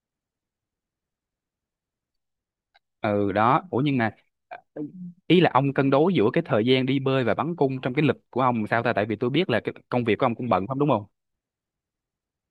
ừ đó ủa nhưng mà ờ, ý là ông cân đối giữa cái thời gian đi bơi và bắn cung trong cái lịch của ông sao ta tại vì tôi biết là cái công việc của ông cũng bận không đúng không